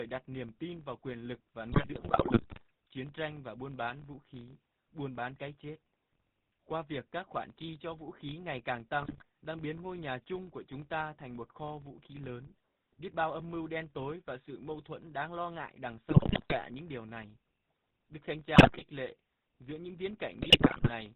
đặt niềm tin vào quyền lực và nuôi dưỡng bạo lực, chiến tranh và buôn bán vũ khí, buôn bán cái chết. Qua việc các khoản chi cho vũ khí ngày càng tăng, đang biến ngôi nhà chung của chúng ta thành một kho vũ khí lớn. Biết bao âm mưu đen tối và sự mâu thuẫn đáng lo ngại đằng sau tất cả những điều này. Đức Thánh Cha khích lệ, giữa những viễn cảnh bi thảm này,